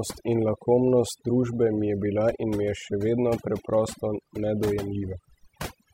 in lakomnost družbe mi je bila in mi je še vedno preprosto nedojemljiva.